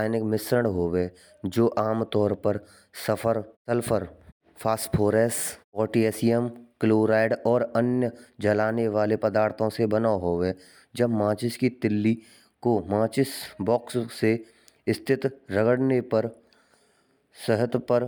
मिश्रण होवे। जो आमतौर पर सफ़र सल्फर फास्फोरस पोटैशियम क्लोराइड और अन्य जलने वाले पदार्थों से बना होवे। जब माचिस की तिल्ली को माचिस बॉक्स से स्थित रगड़ने पर सहत पर